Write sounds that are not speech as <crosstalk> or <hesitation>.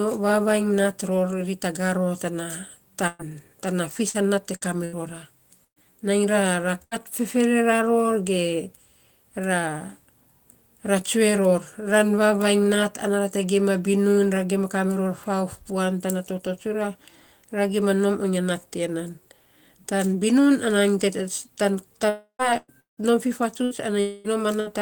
vavainy nat rori ror tan, tana fis a nat te ka mirora, nainy ra kat fereraro ge tsue ror. Ran vavainy nat ana ra te gima binun, ra gima kariror fauf puan tana toto tsura, ra gima nom oin a nat tiya nan, tan binun <hesitation> nom fifatsuts ana nom a nata